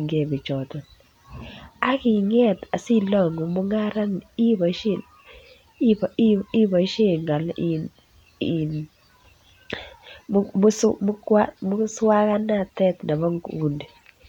bichoton ak ing'et asilong'u mung'arani iboisien muswangnatet nebo nguni